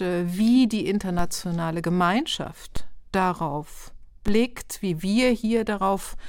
äh, wie die internationale Gemeinschaft darauf blickt, wie wir hier darauf